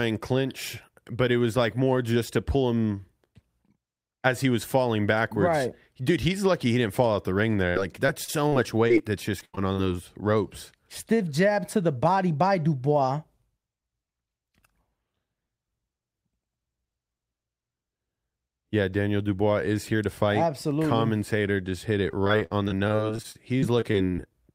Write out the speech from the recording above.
Bryan clinch, but it was like more just to pull him as he was falling backwards. Right. Dude, he's lucky he didn't fall out the ring there. Like that's so much weight that's just going on those ropes. Stiff jab to the body by Dubois. Yeah, Daniel Dubois is here to fight. Absolutely. Commentator just hit it right on the nose. He's looking